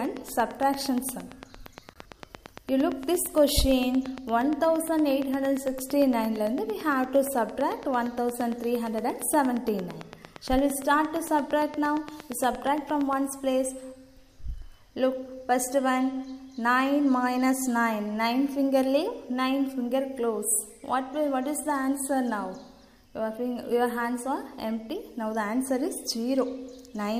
subtraction sum. You look this question 1869 land we have to subtract 1379. Shall we start to subtract now? We subtract from ones place. Look, first one 9 minus 9. 9 finger leave, 9 finger close. What, will, what is the answer now? your, your hands are empty. Now the answer is 0. 9